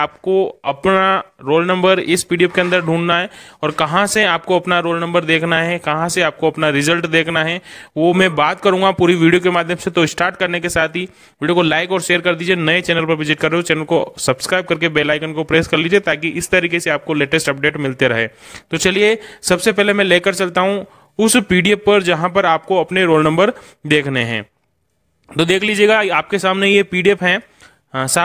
आपको अपना roll number इस पीडीएफ के अंदर ढूंढना है और कहाँ से आपको अपना रोल नंबर देखना है कहाँ से आपको अपना रिजल्ट देखना है वो मैं बात करूँगा पूरी वीडियो के माध्यम से तो स्टार्ट करने के साथ ही वीडियो को लाइक और शेयर कर दीजिए नए चैनल पर विजिट कर रहे हो चैनल को सब्सक्राइब करके बेलाइकन को प्रेस कर लीजिए ताकि इस तरीके से आपको लेटेस्ट अपडेट मिलते रहे तो चलिए सबसे पहले मैं लेकर चलता हूँ उस पी पर जहाँ पर आपको अपने रोल नंबर देखने हैं तो देख लीजिएगा आपके सामने ये पीडीएफ है हाँ, साफ